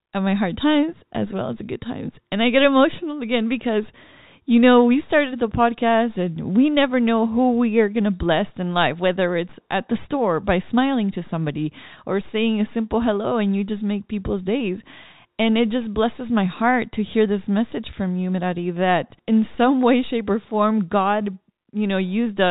at my hard times as well as the good times. And I get emotional again because, you know, we started the podcast and we never know who we are going to bless in life, whether it's at the store by smiling to somebody or saying a simple hello and you just make people's days. And it just blesses my heart to hear this message from you, Merari, that in some way, shape, or form, God, you know, used